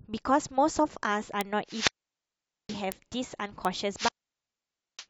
because most of us are not have this unconscious